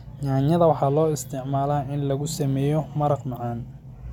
Yaanyada waxaa loo isticmaalaa in lagu sameeyo maraq macaan.